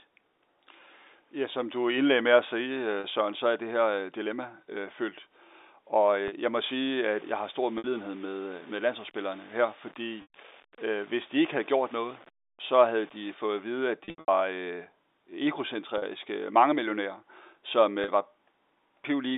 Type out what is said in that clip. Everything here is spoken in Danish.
Ja, som du indlagde med at sige, øh, Søren, så er det her øh, dilemma øh, fyldt. Og øh, jeg må sige, at jeg har stor medlidenhed med, med landsholdsspillerne her, fordi øh, hvis de ikke havde gjort noget, så havde de fået at vide, at de var øh, egocentriske mange millionærer, som øh, var pivlige